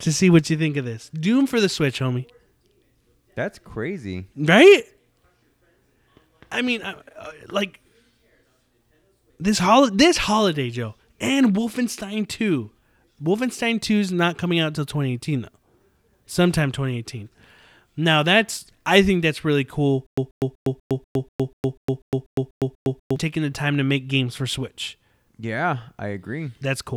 to see what you think of this. Doom for the Switch, homie. That's crazy. Right? I mean, uh, like this hol- this holiday, Joe, and Wolfenstein 2. Wolfenstein 2 is not coming out until 2018 though. Sometime 2018. Now that's I think that's really cool taking the time to make games for Switch. Yeah, I agree. That's cool.